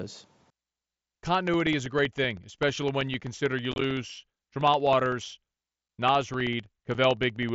is. Continuity is a great thing, especially when you consider you lose Tremont Waters, Naz Reid, Kavell Bigby